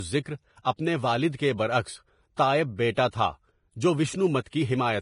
الذکر اپنے والد کے برعکس تائب بیٹا تھا جو ویشنو مت کی حمایت